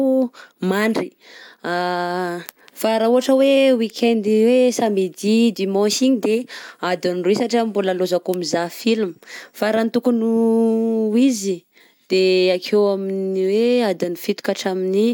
mandry fa ra oe week-end samedi dimanche iny de adin'ny roy satry mbola laozako mizaha film fa ra ny tokony ho izy de akeo amin'ny hoe adin'ny fito ka hatramin'ny